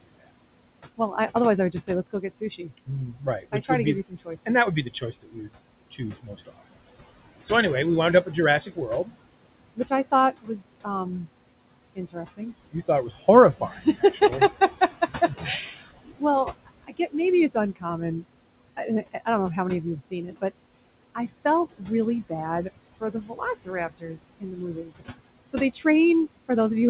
do that. Well, I, otherwise I would just say, let's go get sushi. Mm, right. I try to give you some choices. And that would be the choice that we would choose most often. So anyway, we wound up at Jurassic World. Which I thought was um, Interesting. You thought it was horrifying, actually. well, I get maybe it's uncommon. I, I, don't know how many of you have seen it, but I felt really bad for the velociraptors in the movie. so they train, for those of you who haven't